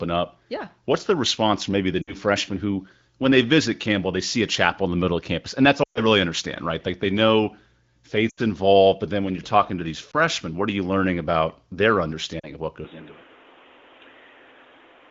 up. Yeah. What's the response from maybe the freshmen who when they visit Campbell, they see a chapel in the middle of campus, and that's all really understand, right? Like they know faith's involved, but then when you're talking to these freshmen, what are you learning about their understanding of what goes into it?